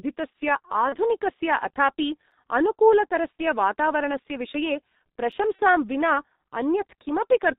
साधितस्य आधुनिकस्य अथापि अनुकूलकरस्य वातावरणस्य विषये प्रशंसां विना अन्यत्किमपि